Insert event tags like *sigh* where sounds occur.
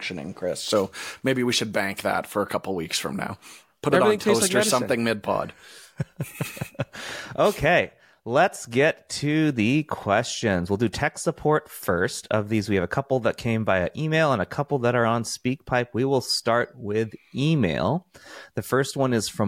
functioning, Chris. So maybe we should bank that for a couple weeks from now. Put it on toast like or something mid pod. *laughs* *laughs* okay. Let's get to the questions. We'll do tech support first. Of these, we have a couple that came via email and a couple that are on SpeakPipe. We will start with email. The first one is from